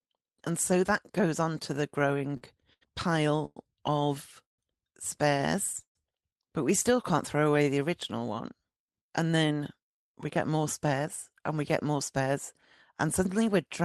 And so that goes on to the growing pile of spares but we still can't throw away the original one. And then we get more spares and we get more spares. And suddenly we're